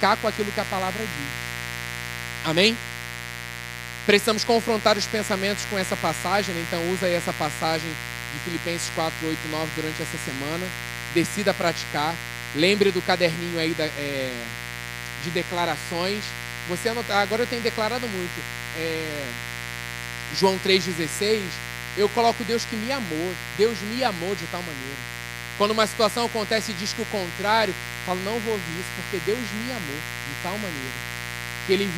com aquilo que a palavra diz. Amém? Precisamos confrontar os pensamentos com essa passagem, né? então usa essa passagem de Filipenses 4, 8, 9 durante essa semana. Decida praticar. Lembre do caderninho aí da, é, de declarações. Você anota? agora eu tenho declarado muito. É, João 3,16, eu coloco Deus que me amou. Deus me amou de tal maneira. Quando uma situação acontece e diz que o contrário, falo, não vou ouvir isso, porque Deus me amou de tal maneira que Ele enviou